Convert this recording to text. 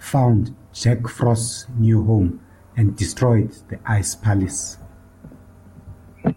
found Jack Frost's new home and destroyed the ice palace.